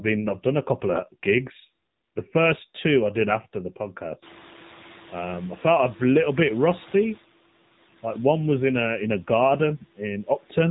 been I've done a couple of gigs. The first two I did after the podcast. Um, I felt a little bit rusty. Like one was in a in a garden in Upton,